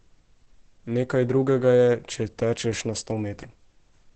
Nekaj drugega je, če tečeš na sto metrov.